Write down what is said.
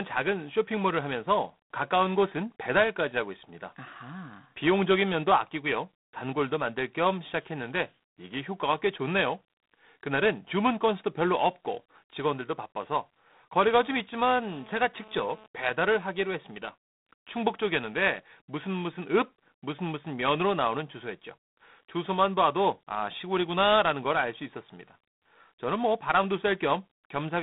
작은 쇼핑몰을 하면서 가까운 곳은 배달까지 하고 있습니다. 아하. 비용적인 면도 아끼고요. 단골도 만들 겸 시작했는데 이게 효과가 꽤 좋네요. 그날은 주문 건수도 별로 없고 직원들도 바빠서 거리가 좀 있지만 제가 직접 배달을 하기로 했습니다. 충북 쪽이었는데 무슨 무슨 읍 무슨 무슨 면으로 나오는 주소였죠. 주소만 봐도 아 시골이구나라는 걸 알 수 있었습니다. 저는 뭐 바람도 쐴겸 겸사겸사